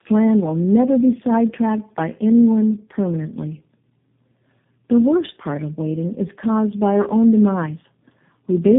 plan will never be sidetracked by anyone permanently. The worst part of waiting is caused by our own demise. We base